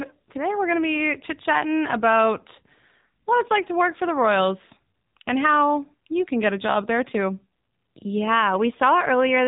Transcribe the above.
Today we're going to be chit chatting about what it's like to work for the Royals and how you can get a job there too. Yeah, we saw earlier